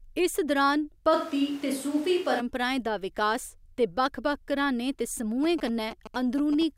इस दुरान, भगती ते सूफी परंपराएं दा विकास ते बक्ख बक्ख घरानें ते समूहें कन्नै अंदरूनी